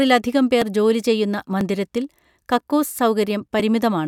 അഞ്ഞൂറിലധികം പേർ ജോലി ചെയ്യുന്ന മന്ദിരത്തിൽ കക്കൂസ് സൗകര്യം പരിമിതമാണ്